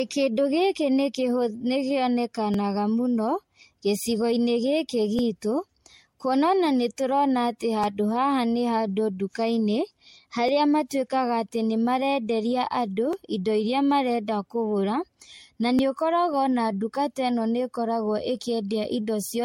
kĩndũ gĩkĩ nĩ kĩhũ kĩonekanaga mũno gĩcigo-inĩ gĩkĩ gitũ, kuona ona nĩ tũrona atĩ handũ haha nĩ handũ nduka-inĩ, harĩa matuĩkaga atĩ nĩ marenderia andũ, indo iria marenda kũgũra, na nĩ ũkoraga ona nduka ta ĩno nĩ ĩkoragwo ĩkĩendia indo